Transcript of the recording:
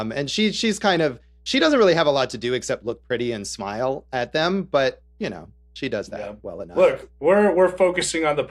and she she's kind of she doesn't really have a lot to do except look pretty and smile at them, but you know, she does that yeah. well enough. Look, we're we're focusing on the